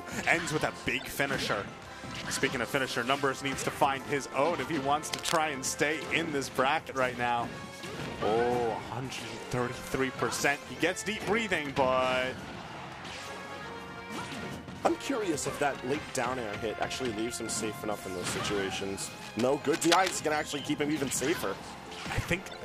ends with a big finisher. Speaking of finisher, Numbers needs to find his own if he wants to try and stay in this bracket right now. Oh, 133%. He gets deep breathing, but... I'm curious if that late down air hit actually leaves him safe enough in those situations. No good DI is going to actually keep him even safer. I think